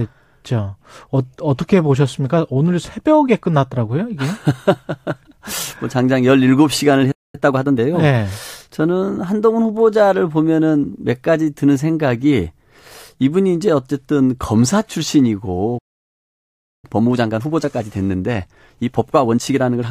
그랬죠. 어, 떻게 보셨습니까? 오늘 새벽에 끝났더라고요, 이게. 뭐 장장 17시간을 했다고 하던데요. 네. 저는 한동훈 후보자를 보면은 몇 가지 드는 생각이 이분이 이제 어쨌든 검사 출신이고 법무부 장관 후보자까지 됐는데 이 법과 원칙이라는 걸